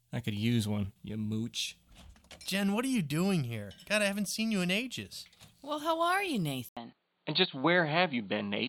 I could use one, you mooch. Jen, what are you doing here? God, I haven't seen you in ages. Well, how are you, Nathan? And just where have you been, Nate?